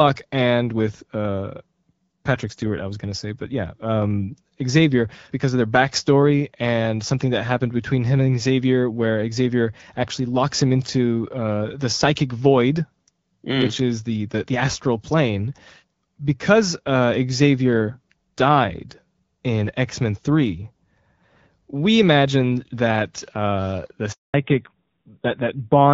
and with uh, Patrick Stewart, I was going to say, but yeah, um, Xavier, because of their backstory and something that happened between him and Xavier, where Xavier actually locks him into uh, the psychic void, mm. which is the, the, the astral plane. Because uh, Xavier died in X Men Three, we imagined that uh, the psychic that that bond